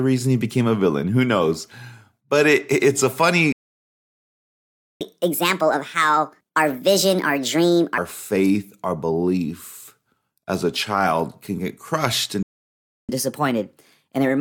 reason he became a villain, who knows? But it, it's a funny example of how our vision, our dream, our faith, our belief as a child can get crushed and disappointed. And it